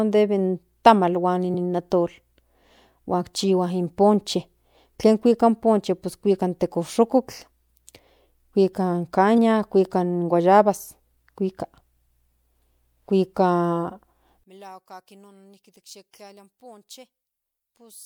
debe in tamal huan ni atol huan chihua ni ponche tlen kuika in ponche pues kuika in tekoshukotl kuika in caña kuika in guayabas kuika kuika melahuak se akin non tektlalilia in ponche pues